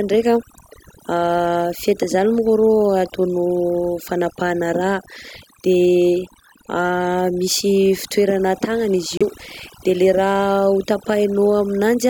ndreka: fiety zany moko arao ataonao fanapahana raha de misy fitoerana tagnana izy io, de le raha hotapahinao aminanjy